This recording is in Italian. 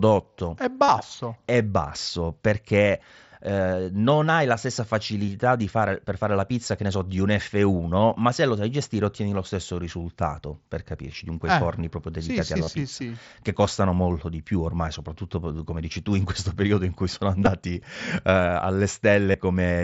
prodotto... È basso. È basso, perché eh, non hai la stessa facilità fare, per fare la pizza, che ne so, di un F1, ma se lo sai gestire ottieni lo stesso risultato, per capirci, dunque eh, i forni proprio dedicati sì, alla sì, pizza, sì, che costano molto di più ormai, soprattutto come dici tu in questo periodo in cui sono andati eh, alle stelle come